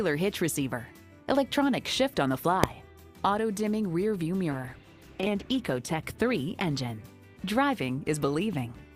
hitch receiver, electronic shift on the fly, auto-dimming rear view mirror, and Ecotec 3 engine. Driving is believing.